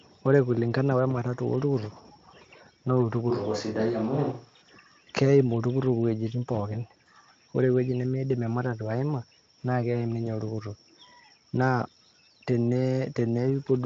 ore kulingana wematatu oltukutuk naa oltukutuk osidai amu keim oltukutuk iwuejitin pookin ore ewueji nimiidim ematatu aima naa keim ninye oltukutuk naa tene tenepuo